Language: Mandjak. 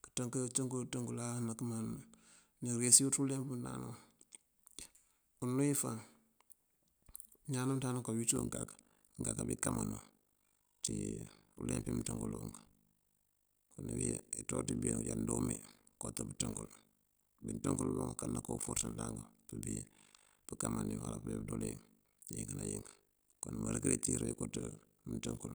kënţënk kënţënk kënţënkëla nënkëma nërewisir ţí uleemp umënţandana nun unúwi fáan ñaan namënţandana nun kawitee wun kak nënkakabí kamanu ţí uleemp wí mënţënkël wunk. Kon wí kënţúwa ţí beenu kënjá ndoomee kawët pënţënkël bí ţënkël bunk kawun naká uforësa ndank pëbí pënkamani uwala pëbí doolink inki ná ink. Kon mërëgëretir wekati mëţënkul.